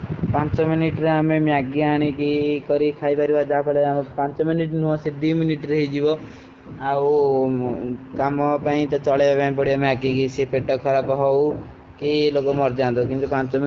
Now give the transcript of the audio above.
ପାଂଚ ମୈନୀଟ ରାମେ ମିଯାଖୀ ଆନେ କୀ କରୀ ଖାଈ ଭାଈର ଥା, ଜାପ ଭାଡା ରାମେ ପାଂଚ ମୈନୀଟ, ନୂମଂସେ ଦୀ ମିନୀଟ ରହୀ ଜୀଵା। କାମ ପହୀଂ ତୋ ଚଲେଵା ପହୀଂ ପଡିଯା ମ୍ଯାକୀ କୀ ସେ ପେଟ୍ଟା ଖରାପା ହାଓ କୀ ଲୋଗୋଂ ମର ଜାନତେ ହୋଂ, କିନ୍ଛୋ ପାଂଚୋ